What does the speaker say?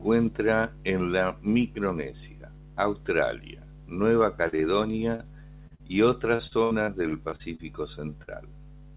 encuentra en la Micronesia, Australia, Nueva Caledonia y otras zonas del Pacífico central.